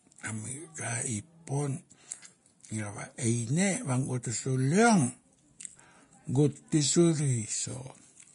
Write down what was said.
a mi ka ipopon nge va e ine va gor toso leong gor te so rei. So